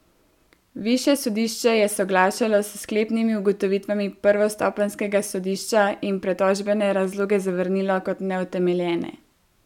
Višje sodišče je soglašalo s sklepnimi ugotovitvami prvostopenjskega sodišča in pritožbene razloge zavrnilo kot neutemeljene.